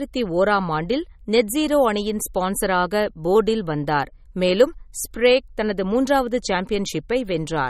ஓறாம் ஆண்டில், நெட்ஜிரோ அணியின் ஸ்பான்சராக போர்டில் வந்தார், மேலும் ஸ்ப்ரேக் தனது மூன்றாவது சாம்பியன்ஷிப்பை வென்றார்.